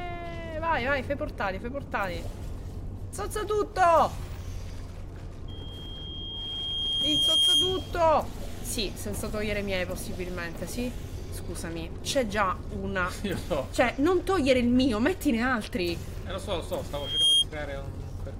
Eh, vai, vai, fai portali, fai portali. Sozza tutto! Insozza tutto! Sì, senza togliere i miei possibilmente, sì? Scusami, c'è già una... Io so. Cioè, non togliere il mio, mettine altri! Eh, lo so, lo so, stavo cercando di creare un